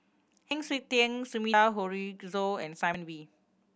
Heng Siok Tian Sumida Haruzo and Simon Wee